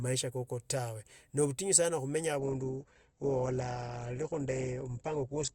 mmaisha ko ko tawe. No obutinyu sana khumenya abundu khuala lukhunde mpango kwoskosi